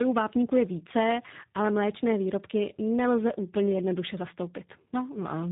vápníku je více, ale mléčné výrobky nelze úplně jednoduše zastoupit. No,